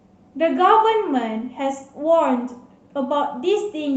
the Government has warned about this danger